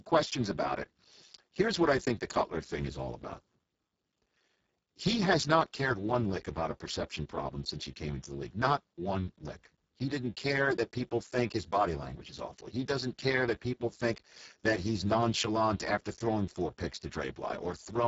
questions about it. Here's what I think the Cutler thing is all about. He has not cared one lick about a perception problem since he came into the league. Not one lick. He didn't care that people think his body language is awful. He doesn't care that people think that he's nonchalant after throwing four picks to Dre Bly or throwing